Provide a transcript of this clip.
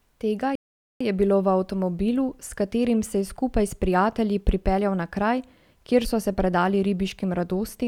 Tega je bilo v avtomobilu, s katerim se je skupaj s prijatelji pripeljal na kraj, kjer so se predali ribiškim radostim,